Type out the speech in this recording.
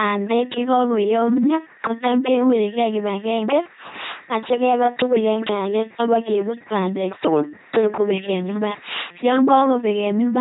bandek che kogoyomyo kotam kegure gee kibagenge agityo keba tugul en kalyet ak kibokebut bandek tugul tor kobek en imbar. Yon kogobek en imbar